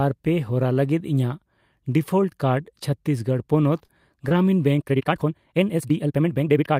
ᱟᱨ ᱯᱮ ᱦᱚᱨᱟ ᱞᱟᱹᱜᱤᱛ ᱤᱧᱟ.ᱜ ᱰᱤᱯᱷᱚᱞᱴ ᱠᱟᱨᱰ ᱪᱷᱚᱛᱛᱤᱥᱜᱚᱲ ᱯᱚᱱᱚᱛ ᱜᱨᱟᱢᱤᱱ ᱵᱮᱝᱠ ᱠᱨᱮᱰᱤᱴ ᱠᱟᱨᱰ ᱠᱷᱚᱱ NSDL Payments Bank debit card